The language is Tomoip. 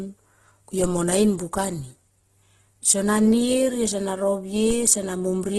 kumo na in buka ni, sona nir yo sona rovie sona mom rie